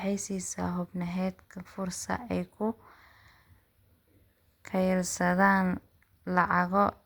siisaa xubnahedka fursad ay kukeysadaan lacago